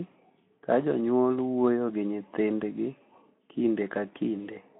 ka jonyuol wuoyo gi nyithindgi kinde ka kinde,